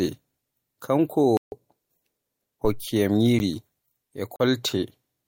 kanko hokkiyam nyiri e kolte